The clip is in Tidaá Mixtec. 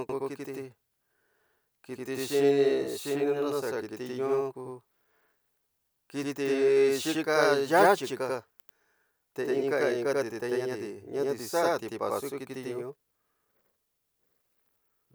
ko kiti xiñina xa kiti ñu ko kiti xeka yatyi ka te inka, inka te ñadi xaati pasu kiti ñu